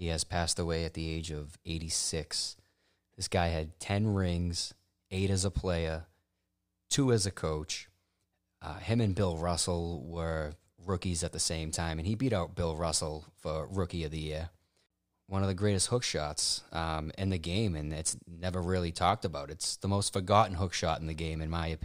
He has passed away at the age of 86. This guy had 10 rings, eight as a player, two as a coach. Uh, him and Bill Russell were rookies at the same time, and he beat out Bill Russell for Rookie of the Year one of the greatest hook shots um, in the game, and it's never really talked about. It's the most forgotten hook shot in the game, in my